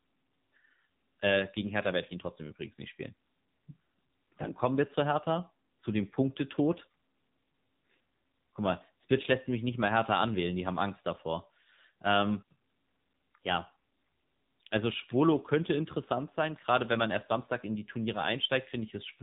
Äh, gegen Hertha werde ich ihn trotzdem übrigens nicht spielen. Dann kommen wir zu Hertha, zu dem Punktetod. Guck mal, Spitch lässt nämlich nicht mehr Hertha anwählen, die haben Angst davor. Ähm, ja. Also Schwolo könnte interessant sein, gerade wenn man erst Samstag in die Turniere einsteigt, finde ich es